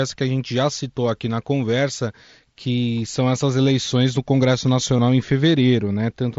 essa que a gente já citou aqui na conversa, que são essas eleições do Congresso Nacional em fevereiro, né, tanto